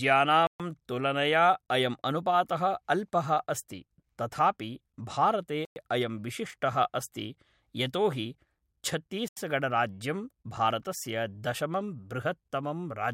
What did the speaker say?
तुलनया अयम् अनुपातः अल्पः अस्ति, तथापि भारते अयम् विशिष्टः अस्ति यतोहि छत्तीसगढराज्यं भारतस्य दशमं बृहत्तमं